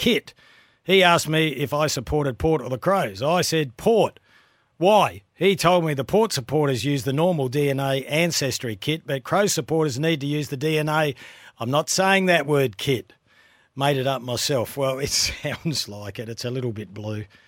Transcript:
kit?" He asked me if I supported Port or the Crows. I said Port. Why? He told me the Port supporters use the normal DNA ancestry kit, but Crows supporters need to use the DNA. I'm not saying that word kit. Made it up myself. Well, it sounds like it. It's a little bit blue.